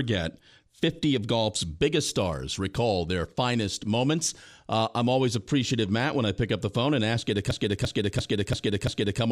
Forget 50 of golf's biggest stars recall their finest moments. Uh, I'm always appreciative, Matt, when I pick up the phone and ask you to come